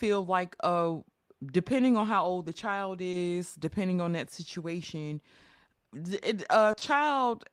feel like, uh, depending on how old the child is, depending on that situation, a child